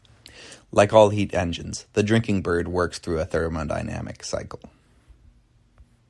Like all heat engines, the drinking bird works through a thermodynamic cycle.